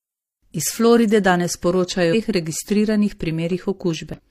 Iz Floride danes poročajo treh registriranih primerih okužbe.